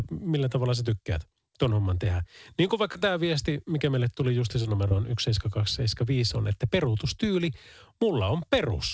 millä tavalla sä tykkäät ton homman tehdä. Niin kuin vaikka tämä viesti, mikä meille tuli justiinsa numeroon 17275 on, että peruutustyyli, mulla on perus.